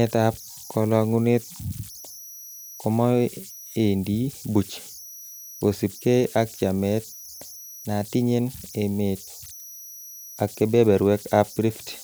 'Minetab ab kolongunet komoendi buch, kosiibge ak chamet netinyen emet ak kebeberwek ab